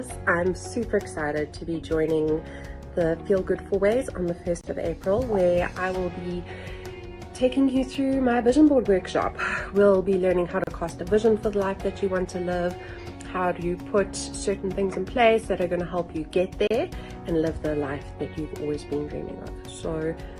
I'm super excited to be joining the Feelgood Fourways on the 1st of April where I will be taking you through my vision board workshop. We'll be learning how to cast a vision for the life that you want to live, how do you put certain things in place that are going to help you get there and live the life that you've always been dreaming of. So